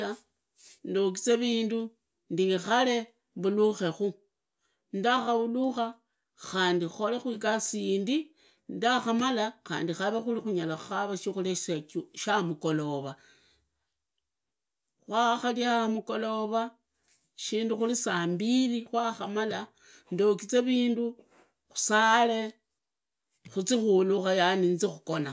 ndogizee vindu, ndikhalee mbulukhekhu, ndakha hulukha khandi, kholeku igasi yindi, ndakhamala khandi khukhaveku kuri khunyala khakara shukhulia sha amugolova, kwakhalia amugolora, shindu khuri saa mbili kwakhamara, ndogizee vindu khusale, khuzii khulikhe yaani khuzi kugona.